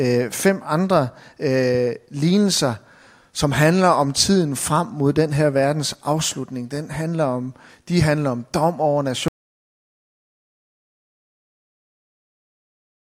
øh, fem andre øh, lignelser, som handler om tiden frem mod den her verdens afslutning. Den handler om, de handler om dom over nationerne.